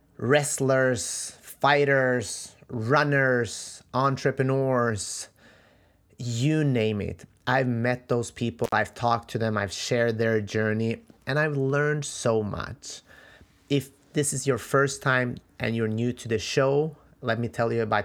wrestlers, fighters, runners, entrepreneurs you name it. I've met those people, I've talked to them, I've shared their journey, and I've learned so much. If this is your first time and you're new to the show, let me tell you about